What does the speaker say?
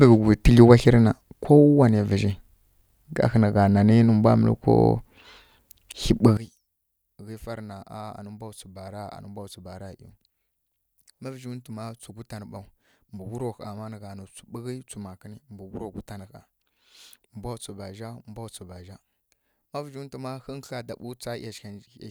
tǝdlyi wahilǝ na kowanai vǝzhi ngahǝi nǝ nanǝ nǝ mbwa mǝlǝ ko hi ɓughǝ wu mbwi farǝ na a anǝ mbwa tswi bara anǝ mbwa tswi bara ƙhǝi má vǝzhi ntu ma tswi gutan ɓaw mbǝ wuro ƙha ma nǝ gha nǝ tswi ɓughǝ tswi makǝnǝ mbǝ wuro gutan ƙha, mbwa tswi bazha mbwa tswi bazha má vǝzhi ntu mma nhǝnkǝdlya ɗaɓǝ